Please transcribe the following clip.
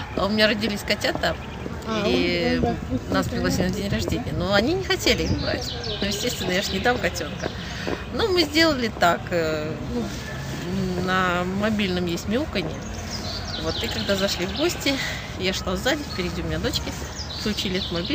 У меня родились котята, а, и нас пригласили на день рождения. Но они не хотели их брать. Ну, естественно, я же не дам котенка. Но ну, мы сделали так. Э, ну, на мобильном есть мяуканье. Вот, и когда зашли в гости, я шла сзади, впереди у меня дочки, включили этот мобильный.